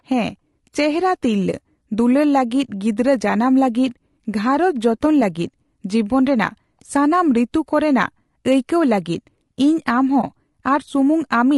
ᱦᱮ ᱪᱮᱦᱨᱟ ᱛᱤᱨᱞᱟᱹ, ᱫᱩᱞᱟᱹᱲ ᱞᱟᱹᱜᱤᱫ, ᱜᱤᱫᱽᱨᱟᱹ ᱡᱟᱱᱟᱢ ᱞᱟᱹᱜᱤᱫ, ᱜᱷᱟᱸᱨᱚᱡᱽ ᱡᱚᱛᱚᱱ ᱞᱟᱹᱜᱤᱫ, ᱡᱤᱵᱚᱱ ᱨᱮᱱᱟᱜ ᱥᱟᱱᱟᱢ ᱨᱤᱛᱩ ᱠᱚᱨᱮᱱᱟᱜ ᱟᱹᱭᱠᱟᱹᱣ ᱞᱟᱹᱜᱤᱫ, ᱤᱧ ᱟᱢᱦᱚᱸ ᱟᱨ ᱥᱩᱢᱩᱝ ᱟᱢᱤᱧ